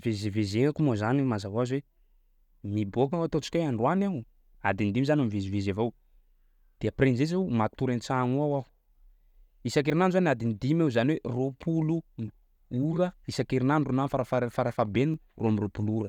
fivezivezegnako moa zany mazava hoazy hoe miboaka aho ataontsika hoe androany aho, adiny dimy zany mivezivezy avao, de après an'zay zao matory an-tsagno ao aho, isan-kerignandro zany adiny dimy aho zany hoe roapolo ora isan-kerignandro na farafar- farafahabeny roa amby roapolo ora.